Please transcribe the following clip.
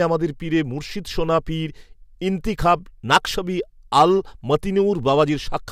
আমাদের পীরে মুরশিদ সোনা পীর ইনতিখাব নাখশবী আল মতিনূঊর বাবাজীর সাক্ষাৎ